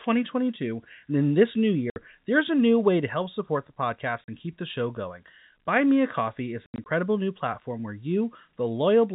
2022, and in this new year, there's a new way to help support the podcast and keep the show going. Buy Me a Coffee is an incredible new platform where you, the loyal